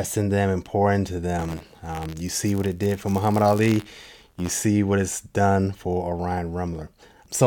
in them and pour into them. Um, you see what it did for Muhammad Ali. You see what it's done for Orion Rummler. So